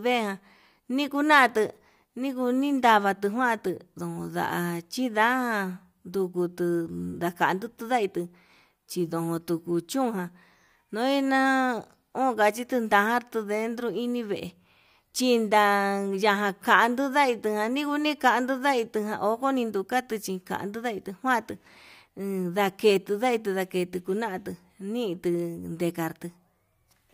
na'a nikunatu nikuninavatu njuan atuu ndonda chí ndaján ndukutu ndakandu tundaitu chindon nduku chúnjan noina onka chindajan nuneitu chiko ye'e, chinda ndaka kan i tunadigoni nikan i tunjan okoninu ndukatu chí kan i nkuandu endaketu ndai tu ndakeitu tukunatu nii tu ndekanrtu.